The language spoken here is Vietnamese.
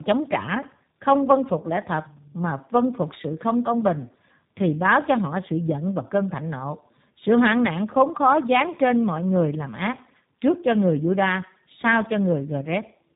chống trả, không vân phục lẽ thật mà vân phục sự không công bình thì báo cho họ sự giận và cơn thạnh nộ. Sự hoạn nạn khốn khó dán trên mọi người làm ác, trước cho người Juda, sau cho người Gret.